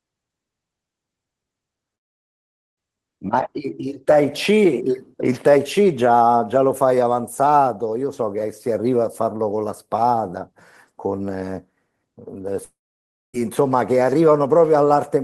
Ma i- il, Tai Chi, il, il Tai Chi già, già lo fai avanzato, io so che si arriva a farlo con la spada, con eh, eh, insomma, che arrivano proprio all'arte